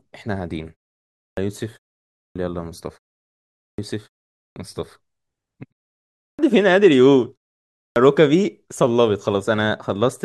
احنا قاعدين يا يوسف انت لي يلا يا مصطفى يوسف مصطفى مفيش حد فينا قادر يقول ركبي صلبت خلاص انا خلصت